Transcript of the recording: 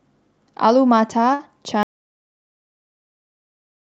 Alu Matar Chana